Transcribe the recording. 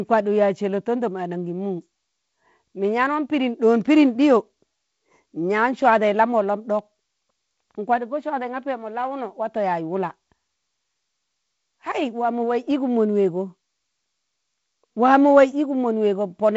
n'kwaɗuk yaaz sẹlo tondou ananigmu min yaan wam pidin ɗoon pidin ɗiyo n'yaan swadẹi la mọlnọm ɗok n'kwaɗụk pọ swadi nga pẹẹmọ laụno watọ yaaz wụla hai waa mu waiz igum mon weego, waamo waiz igum mọn weego, waa mọ igum mọn weego pọ